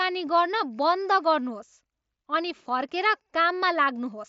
गर्न बन्द गर्नुहोस् अनि फर्केर काममा लाग्नुहोस्!